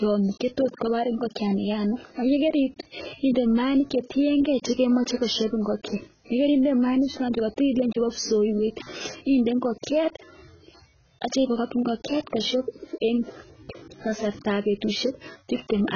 tiangik chetot kobar ingokietana yekarinde mayainik chetiyengei chekemache kosheb ingokiet yekarinde imainik chebo ibsioywet inde ingokiet akitya ibakaki ingokiet kosheb kasarta ab betishek tibtem